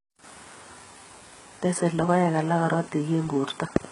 tesei logoek alak korotik eng' borto